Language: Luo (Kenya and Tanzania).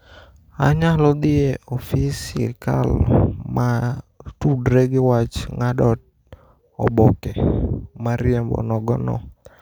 Anyalo dhiye ofis sirkal ma tudre gi wach ng'ado oboke mar riembo nogo no,